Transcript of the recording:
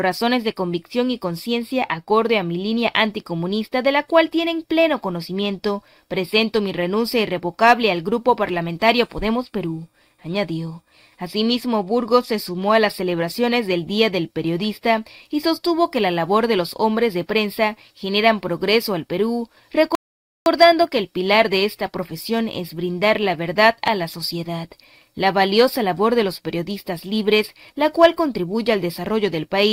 razones de convicción y conciencia acorde a mi línea anticomunista de la cual tienen pleno conocimiento, presento mi renuncia irrevocable al grupo parlamentario Podemos Perú añadió. Asimismo, Burgos se sumó a las celebraciones del Día del Periodista y sostuvo que la labor de los hombres de prensa generan progreso al Perú, recordando que el pilar de esta profesión es brindar la verdad a la sociedad. La valiosa labor de los periodistas libres, la cual contribuye al desarrollo del país,